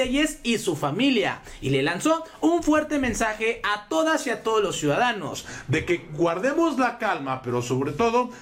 Telles y su familia y le lanzó un fuerte mensaje a todas y a todos los ciudadanos de que guardemos la calma, pero sobre todo